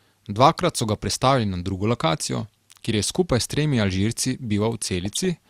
Dvakrat so ga prestavili na drugo lokacijo, kjer je skupaj s tremi Alžirci bival v celici,